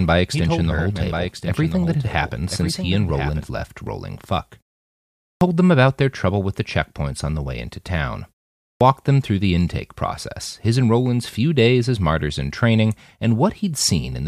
He told her, and by extension the whole table, everything that had happened since he and Roland left Rolling Fuck. He told them about their trouble with the checkpoints on the way into town. walked them through the intake process, his and Roland's few days as martyrs in training, and what he'd seen in